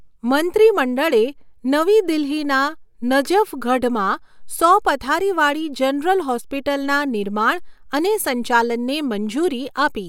મંત્રીમંડળે નવી દિલ્હીના નજફગઢમાં સો પથારીવાળી જનરલ હોસ્પિટલના નિર્માણ અને સંચાલનને મંજૂરી આપી